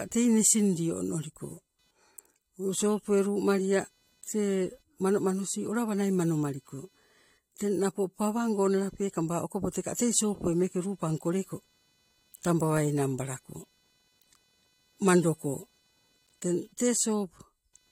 tei nesindio onoliko, o sopue lumalia tee manomanosi olawanai manomaliko, teng napo pawangonala peekaba okopo teka tei sopoi meeke luu pangko leko tambawa enang balako mandoko. Teng tee sop,